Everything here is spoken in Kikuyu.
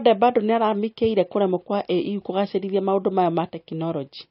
bado niararamikeire kũremwo kwa AU kũgacerithia maũndu mayo ma teknoloji.